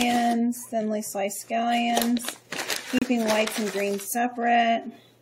scallions, thinly sliced scallions, keeping whites and greens separate.